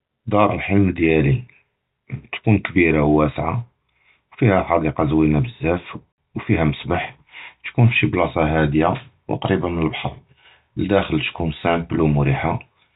דַאר הַלְחְלַם דִיַּלִי תְקוּן קְבִירָה וְוַאְסְעָה וּפִיהָ חַדִיקָה זְווִינָה בְזַאפ וּפִיהָ מַסְבַּח, תְקוּן פִי שִי בְלַאסַה הַדִיָה וְקְרִיבַה מִן הַבַּחַר, הַדַاخֵל תְקוּן סַאמְבֵל וּמְרִיחָה